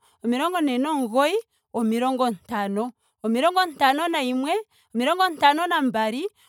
omilongo ne nomugoyi. omilongo ntano. omilongo ntano nayimwe. omilongo ntano na mbali.